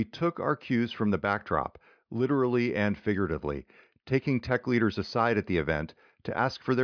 took our cues from the backdrop, literally and figuratively, taking tech leaders aside at the event to ask for their